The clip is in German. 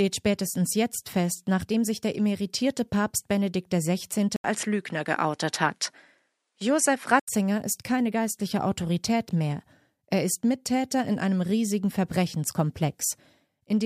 steht spätestens jetzt fest, nachdem sich der emeritierte Papst Benedikt XVI. als Lügner geoutet hat. Josef Ratzinger ist keine geistliche Autorität mehr. Er ist Mittäter in einem riesigen Verbrechenskomplex. In